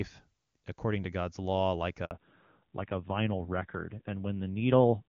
according to God's law like a like a vinyl record. And when the needle